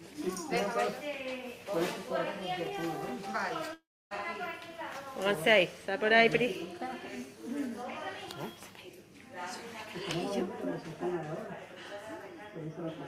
Vale. por ahí, Pri.